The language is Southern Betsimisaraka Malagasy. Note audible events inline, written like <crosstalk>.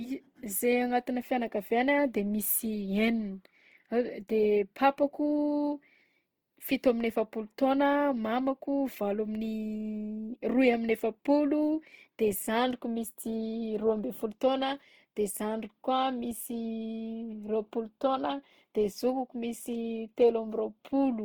I- zay agnatina fianakaviàna de misy enina: <hesitation> de papako fito amin'ny efapolo taona, mamako valo amin'ny <hesitation> roy amin'ny efapolo, de zandriko misy tsy roa amby folo taona, de zandriko koa misy roapolo taona, de zokiko misy telo amby roapolo.